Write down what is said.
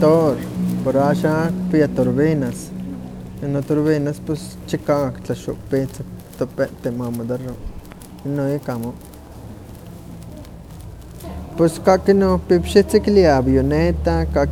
motor, pero axan kipia torbinas, inon torbiunas chikawak tlaxohpitza ktopehti mamodaro, ino ihki amo. Ps kahki no pipixihtzin kilia avioneta, kahki